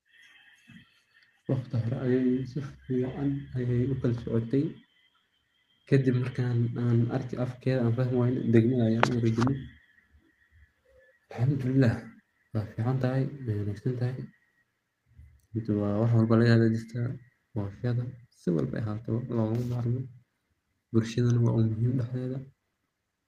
Waqti hore ayada si fican ayay ukala socootey kadib markan afkeeda an fahmii Wayne degmada ayan uwarejine. Alhamdulilah way ficantahay way wanaagsantahay waa wax walba laga hagajista balkeeds si walbo ay ahato logama bahno, bulshadana wa umuhim dhaxdeeda